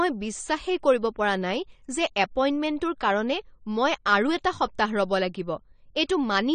মই বিশ্বাসেই কৰিব পৰা নাই যে এপইণ্টমেণ্টটোৰ কাৰণে মই আৰু এটা সপ্তাহ ৰ'ব লাগিব। এইটো মানি